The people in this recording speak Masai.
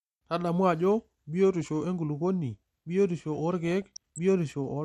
Tadamu ajo; Biotisho enkulukuoni, biotisho oorkiek biotisho